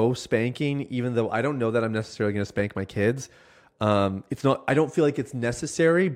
spanking, even though I don't know that I'm necessarily going to spank my kids. Um, it's not. I don't feel like it's necessary,